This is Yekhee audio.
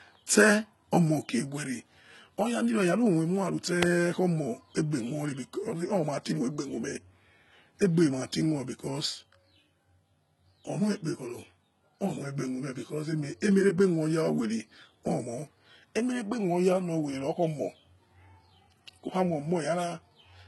unalu mia muraru se egbe klume aigbe mati khue because omoikpegghoro or moi aighe khume aimie regbe khume aimie regbe khoya uwete nikho omo ukha mo eyara,